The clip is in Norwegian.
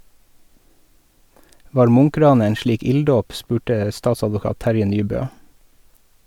- Var Munch-ranet en slik ilddåp, spurte statsadvokat Terje Nybøe.